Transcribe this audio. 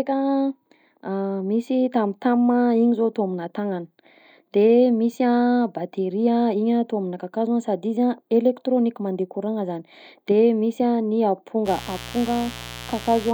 a, iny zao atao aminà tagnana, de misy a batery a, igny atao aminà kakazo, sady izy a elektrônika mandeha courant-gna zany, de misy a ny aponga, kakazo